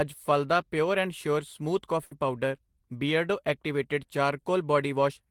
ਅੱਜ ਫ਼ਲਦਾ pure and sure smooth coffee powder Beardo activated charcoal body wash